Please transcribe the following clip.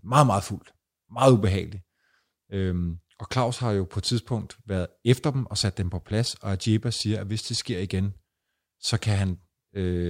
meget, meget fuld. Meget ubehagelig. Øhm, og Claus har jo på et tidspunkt været efter dem og sat dem på plads, og Jeber siger, at hvis det sker igen, så kan han, øh,